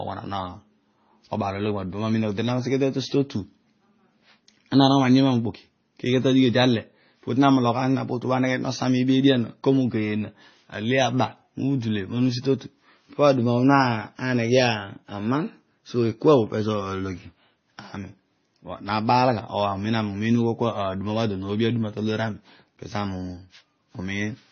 oghuanaa obaaloghi amen, den ana useghe mosi totu, ana nna mogho ina ani onuma mokpoki, ke eghe tadighi odi ale podi na mologhan zino asa miini edian ako me ena ale aba ibha udule bho pa aduma ne neghe aman kua pezo ologhi ami ma baal gha amen ani umiin ughol kua aduma bhe adon oobi aduma ta loor avani pezo ami umiin.